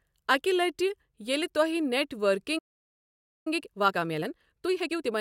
اکہ لٹہِ ییٚلہ تۄہہ نیٹ ورکنگٕکۍ واقعہٕ میلن، تُہۍ ہیٚکو تِمن